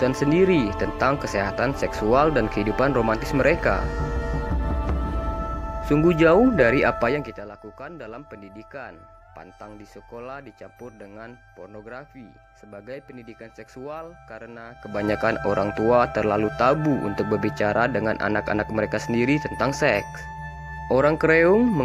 sendiri tentang kesehatan seksual dan kehidupan romantis mereka. Sungguh jauh dari apa yang kita lakukan dalam pendidikan. Pantang di sekolah dicampur dengan pornografi sebagai pendidikan seksual karena kebanyakan orang tua terlalu tabu untuk berbicara dengan anak-anak mereka sendiri tentang seks. Orang Kreung